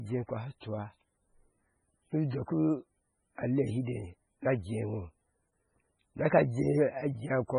jéé enko sha tua nu dok a lehide na jéé ŋo neka jea jea enkɔ